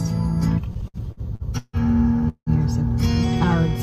Here's a